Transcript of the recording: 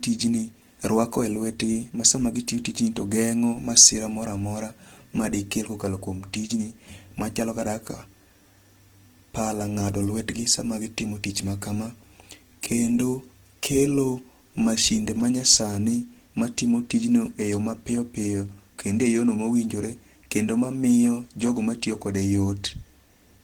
matiyotijni rwako e lwetgi ma sama gitiyo tijni to geng'o masira moro amora ma dike kokalo kuom tijni machalo kaka pala ng'ado lwetgi sama gitimo tich makama. Kendo kelo mashinde manyasani matimo tijno e yo ma piyo piyo kendo e yo no mowinjore kendo mamiyo jogo matiyokode yot.